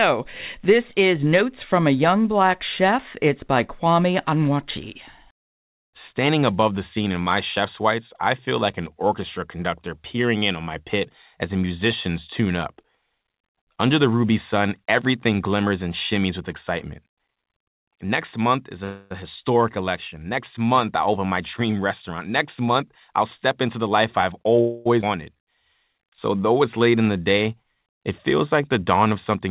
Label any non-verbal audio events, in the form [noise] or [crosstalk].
so this is Notes from a Young Black Chef. It's by Kwame Onwuachi. Standing above the scene in my chef's whites, I feel like an orchestra conductor peering in on my pit as the musicians tune up. Under the ruby sun, everything glimmers and shimmies with excitement. Next month is a historic election. Next month, i open my [laughs] dream restaurant. Next month, I'll step into the life I've always wanted. So, though it's late in the day, it feels like the dawn of something